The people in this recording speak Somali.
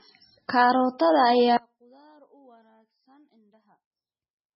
Karootada ayaa khudaar u wanaagsan indhaha.